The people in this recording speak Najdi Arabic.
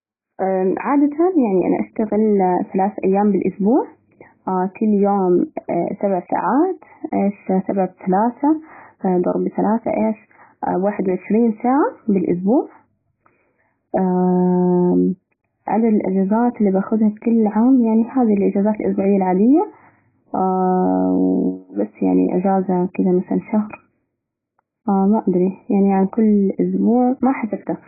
عادة يعني أنا أشتغل ثلاث أيام بالاسبوع، كل يوم سبع ساعات، إيش سبعة بثلاثة ضرب ثلاثة إيش؟ واحد وعشرين ساعة بالأسبوع ، عدد الإجازات اللي باخد كل عام يعني هذي الإجازات الأسبوعية العادية وبس ، يعني إجازة كذا مثلاً شهر ما أدري يعني عن كل أسبوع، ما حسبتها.